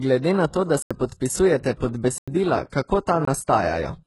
Glede na to, da se podpisujete pod besedila, kako ta nastajajo?